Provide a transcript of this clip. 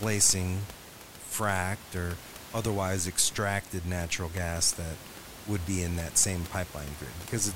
displacing fracked or otherwise extracted natural gas that would be in that same pipeline grid because